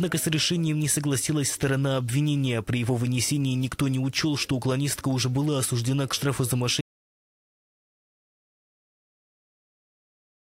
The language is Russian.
Однако с решением не согласилась сторона обвинения. При его вынесении никто не учел, что уклонистка уже была осуждена к штрафу за мошенничество